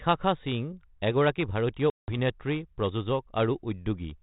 বিশাখা সিং এগৰাকী ভাৰতীয় অভিনেত্ৰী, প্ৰযোজক আৰু উদ্যোগী।